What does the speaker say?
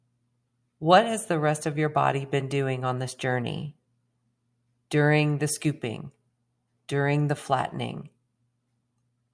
What has the rest of your body been doing on this journey? During the scooping, during the flattening,